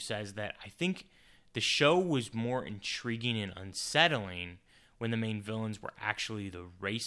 says that I think the show was more intriguing and unsettling when the main villains were actually the